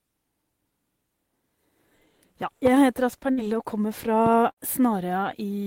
Ja, jeg heter altså Pernille og kommer fra Snarøya